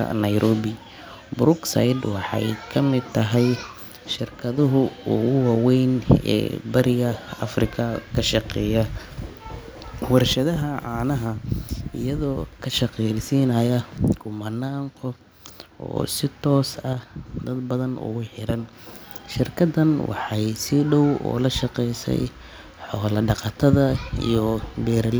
Nairobi. Brookside waxay ka mid tahay shirkadaha ugu waa weyn Bariga Afrika ee ka shaqeeya warshadaha caanaha, iyadoo ka shaqaaleysiisa kumannaan qof oo si toos ah ama si dadban ugu xiran. Shirkaddan waxay si dhow ula shaqeysaa xoola-dhaqatada iyo beeraleyda